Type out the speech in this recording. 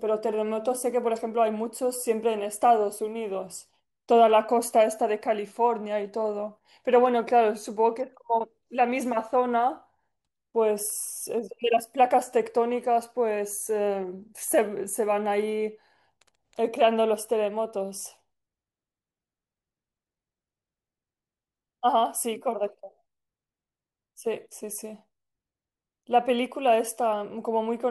pero terremotos sé que, por ejemplo, hay muchos siempre en Estados Unidos, toda la costa esta de California y todo. Pero bueno, claro, supongo que como la misma zona, pues es donde las placas tectónicas pues eh, se, se van ahí eh, creando los terremotos. Ajá, sí, correcto. Sí, sí, sí. La película esta, mm, como muy